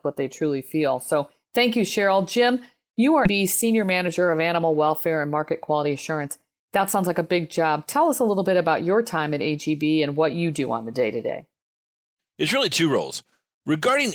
what they truly feel. So thank you, Cheryl. Jim, you are HEB's Senior Manager of Animal Welfare and Market Quality Assurance. That sounds like a big job. Tell us a little bit about your time at HEB and what you do on the day to day. It's really two roles. Regarding